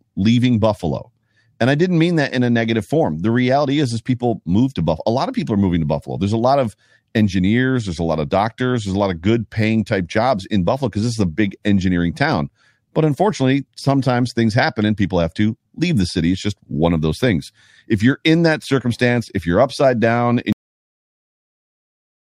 leaving Buffalo. And I didn't mean that in a negative form. The reality is, is people move to Buffalo. A lot of people are moving to Buffalo. There's a lot of engineers, there's a lot of doctors, there's a lot of good paying type jobs in Buffalo because this is a big engineering town. But unfortunately, sometimes things happen and people have to leave the city. It's just one of those things. If you're in that circumstance, if you're upside down in turn